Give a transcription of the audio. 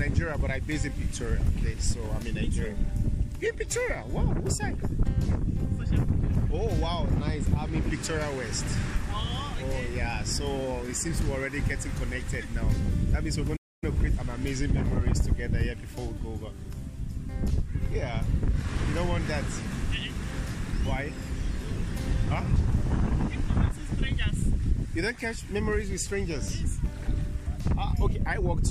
Nigeria, but I based in Pretoria. Okay, so I'm in Nigeria. You're in Pretoria? Wow, who's that? Oh, wow, nice. I'm in Pretoria West. Oh, oh okay. oh, yeah. So it seems we're already getting connected now. That means we're going to create an amazing memories together here before we go back. Yeah. You don't want that. Why? Huh? strangers. You don't catch memories with strangers? Yes. Ah, okay, I walk to